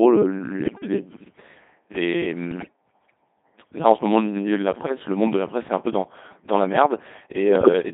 gros, les, les là en ce moment le milieu de la presse, le monde de la presse est un peu dans, dans la merde et, euh,